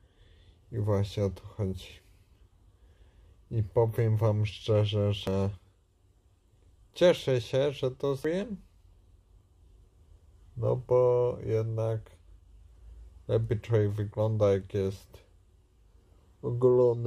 I właśnie o to chodzi. I powiem Wam szczerze, że cieszę się, że to zrobiłem. No bo jednak lepiej człowiek wygląda jak jest ogolony,